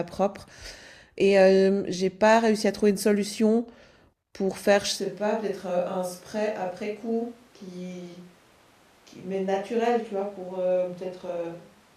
propre, et euh, j'ai pas réussi à trouver une solution pour faire, je sais pas, peut-être euh, un spray après coup qui, qui mais naturel, tu vois, pour euh, peut-être euh,